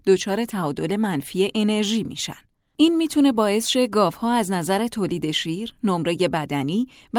دچار تعادل منفی انرژی میشن. این میتونه باعث شه گاوها از نظر تولید شیر، نمره بدنی و